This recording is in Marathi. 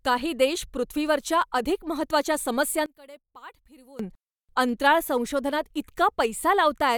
काही देश पृथ्वीवरच्या अधिक महत्त्वाच्या समस्यांकडे पाठ फिरवून अंतराळ संशोधनात इतका पैसा लावतायत